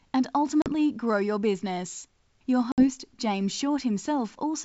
and ultimately grow your business. Your host, James Short himself, also